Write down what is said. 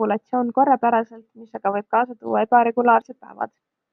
ovulatsioon korrapäraselt, mis aga võib kaasa tuua ebaregulaarsed päevad.